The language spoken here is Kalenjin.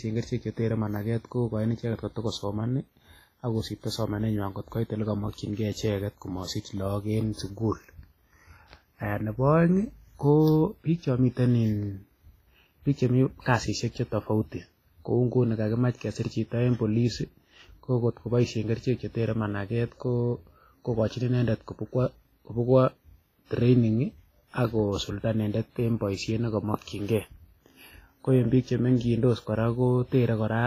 kerichek chetere manageet kogoiin icheget kotogosoman iih ak koosipto somanenywaan kot koit olegamokyingee icheget komosich look en sugul, nebo oeng iih koo biik chomiten iin biik chemii kasisiek chetabouti kouu ngunon kagimaach kesiir chito en policeiih ngo ngot koboishen kerichek chetere manageet kogonjin indendet kwoo training iih ak kosulda inendet en boisheet negomokyingee ko enn chemokyingee kotere koraa